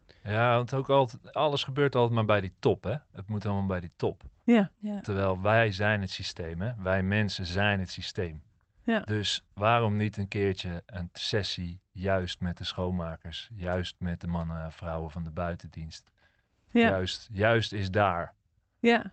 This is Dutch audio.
Ja, want ook altijd, alles gebeurt altijd maar bij die top, hè? Het moet allemaal bij die top. Ja. ja. Terwijl wij zijn het systeem, hè? Wij mensen zijn het systeem. Ja. Dus waarom niet een keertje een sessie juist met de schoonmakers, juist met de mannen en vrouwen van de buitendienst? Juist, juist is daar. Ja.